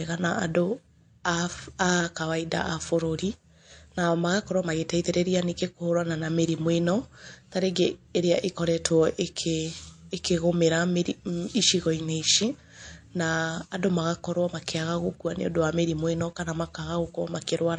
mwega na andũ a kawainda a bũrũri na magokorwo magĩteithĩrĩria ningĩ kũhũrana na mĩrimũ ĩno ta rĩngĩ ĩrĩa ĩkoretwo ĩkĩgũmĩra, icigo-inĩ ici na andũ magakorwo makĩaga gũkua nĩ ũndũ wa mĩrimũ ĩno kana makaga gũkorwo makĩrwara